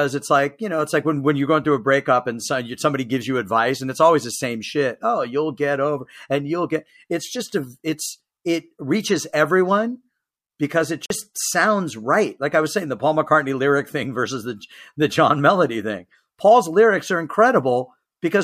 it's like you know it's like when, when you're going through a breakup and somebody gives you advice and it's always the same shit oh you'll get over and you'll get it's just a it's it reaches everyone because it just sounds right like i was saying the paul mccartney lyric thing versus the the john melody thing paul's lyrics are incredible because